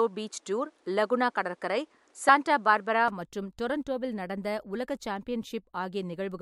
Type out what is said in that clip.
beach tour, Laguna கடற்கரை, Santa Barbara மற்றும் டொரோன்டோவில் நடந்த உலக சாம்பியன்ஷிப் ஆகிய